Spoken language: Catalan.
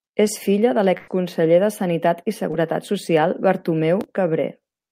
És filla de l'exconseller de Sanitat i Seguretat Social Bartomeu Cabrer.